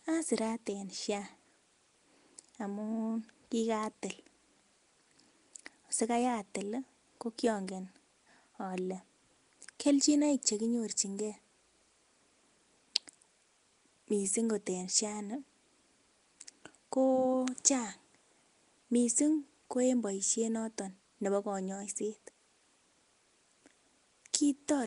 asirat en Social Health Authority amun kikatil, sikai atil ih ko kiongen ole kelchinoik cheinyorchinigee missing kot en Social Health Authority ni ko chang missing ko en boisiet noton nebo konyoiset kitoreti